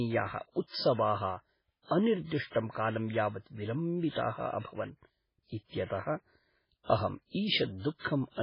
उत्सवाः अनिर्दिष्टं कालं यावत् विलम्बिताः अभवन् इत्यतः अहम् ईषत् दुःखम्